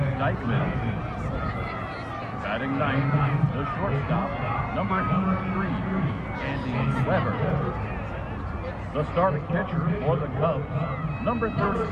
Deichmann. Batting ninth, the shortstop, number three, Andy Weber. The starting pitcher for the Cubs, number